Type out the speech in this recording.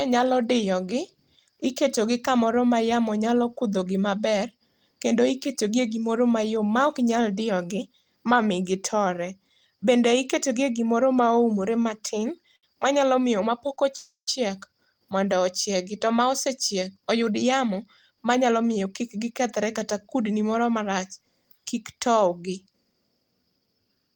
nyalo diyogi, iketogi kamoro mayamo nyalo kudhogi maber kendo iketogi e gimoro mayom maok nyal diyogi, mami gitore. Bende iketogi e gimoro ma oumore matin, manyalo miyo mapok ochiek mondo ochiegi to ma osechiek oyud yamo manyalo miyo kik gikethre kata kudni moro marach kik towgi.